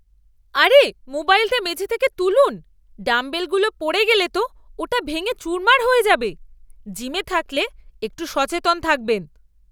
আরে, মোবাইলটা মেঝে থেকে তুলুন, ডাম্বেলগুলো পড়ে গেলে তো ওটা ভেঙে চুরমার হয়ে যাবে, জিমে থাকলে একটু সচেতন থাকবেন।